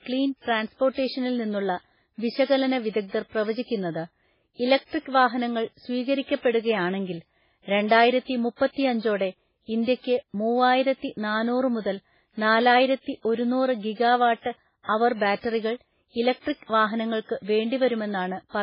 clean ട്രാൻസ്‌പോർട്ടേഷനിൽ നിന്നുള്ള വിശകലന വിദഗ്ധർ പ്രവചിക്കുന്നത്, ഇലക്ട്രിക് വാഹനങ്ങൾ സ്വീകരിക്കപ്പെടുകയാണെങ്കിൽ, രണ്ടായിരത്തി മുപ്പത്തിയഞ്ചോടെ ഇന്ത്യയ്ക്ക് മൂവായിരത്തി നാനൂറ്‌ മുതൽ നാലായിരത്തി ഒരുന്നൂറ്‌ ഗിഗാവാട്ട് അവർ ബാറ്ററികൾ, ഇലക്ട്രിക് വാഹനങ്ങൾക്ക് വേണ്ടിവരുമെന്നാണ്